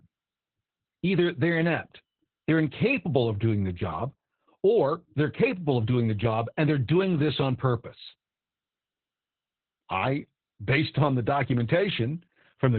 Either they're inept, they're incapable of doing the job, or they're capable of doing the job and they're doing this on purpose. I, based on the documentation from the